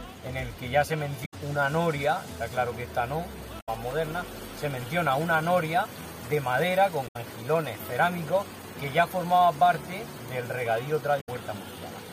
en el que ya se menciona una noria, está claro que esta no, más moderna, se menciona una noria de madera con cangilones cerámicos que ya formaba parte del regadío tradicional huerta murciana.